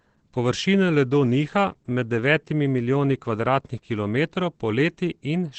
Površina ledu niha med devetimi milijoni kvadratnih kilometrov poleti in